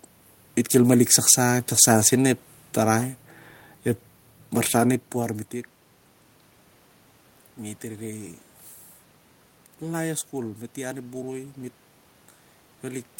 dit el sahsah sen ep tarai onep barsan na i puar metek. Me't rere, lalaes khol. Me't re ian ep boroi, me't reh